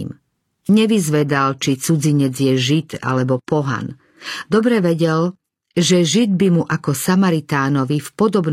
Nevyzvedal, či cudzinec je žid alebo pohan. Dobre vedel, že žid by mu ako Samaritánovi v podobnom